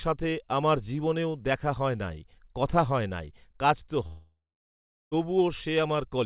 সাথে আমার জীবনেও দেখা হয় নাই, কথা হয় নাই, কাজ তো তবু ও সে আমার